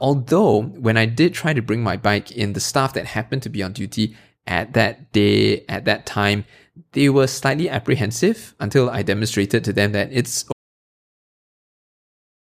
although when I did try to bring my bike in, the staff that happened to be on duty at that day, at that time, they were slightly apprehensive until I demonstrated to them that it's